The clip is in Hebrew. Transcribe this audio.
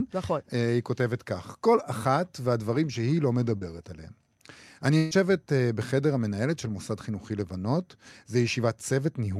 נכון. Uh, היא כותבת כך: כל אחת והדברים שהיא לא מדברת עליהם. אני יושבת uh, בחדר המנהלת של מוסד חינוכי לבנות, זה ישיבת צוות ניהול.